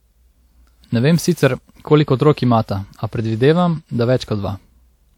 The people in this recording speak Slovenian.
Ne vem sicer, koliko otrok imata, a predvidevam, da več kot dva.